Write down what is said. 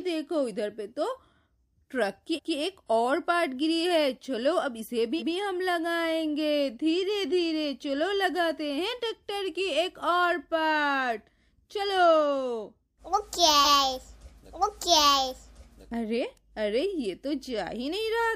देखो इधर पे तो ट्रक की एक और पार्ट गिरी है चलो अब इसे भी हम लगाएंगे धीरे धीरे चलो लगाते हैं ट्रैक्टर की एक और पार्ट चलो ओके ओके अरे अरे ये तो जा ही नहीं रहा